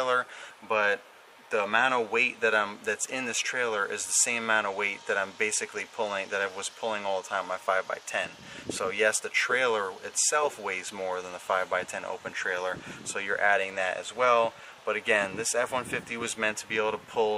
but the amount of weight that I'm that's in this trailer is the same amount of weight that I'm basically pulling that I was pulling all the time my 5x10 so yes the trailer itself weighs more than the 5x10 open trailer so you're adding that as well but again this F-150 was meant to be able to pull